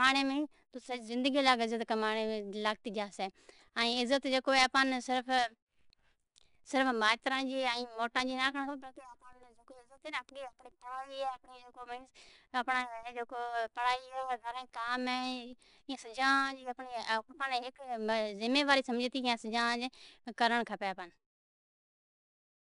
کمانڑی لی سجی زندگی لاگےی جا چھی۔ ایں عزت جکو ھی آپان صرف مایتراں جی ایں موٹاں جی نا کنرنڑ کپی، پر پاڑی ایں سجاں جی ذمیواری سمجھتی کرنڑ کھپی آپان۔